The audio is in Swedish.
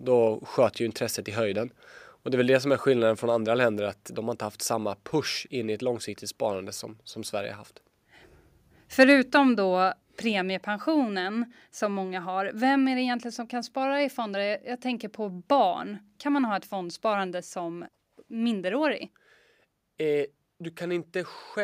Då sköt ju intresset i höjden. Och det är väl det som är skillnaden från andra länder att de har inte haft samma push in i ett långsiktigt sparande som, som Sverige har haft. Förutom då premiepensionen som många har, vem är det egentligen som kan spara i fonder? Jag tänker på barn. Kan man ha ett fondsparande som minderårig? Eh, du kan inte